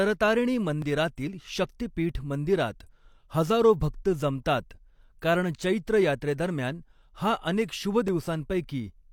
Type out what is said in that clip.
तरतारिणी मंदिरातील शक्तीपीठ मंदिरात हजारो भक्त जमतात, कारण चैत्र यात्रेदरम्यान हा अनेक शुभ दिवसांपैकी